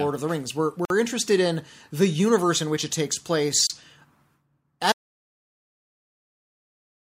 Lord of the Rings. We're, we're interested in the universe in which it takes place as story.